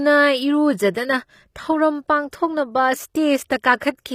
ꯏꯔꯨꯖꯗꯅ ꯊꯧꯔꯝ ꯄꯥꯡꯊꯣꯛꯅꯕ ꯁ꯭ꯇꯦꯖꯗ ꯀꯥꯈꯠꯈꯤ꯫